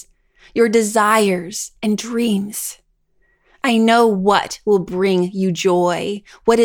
your desires and dreams. I know what will bring you joy, what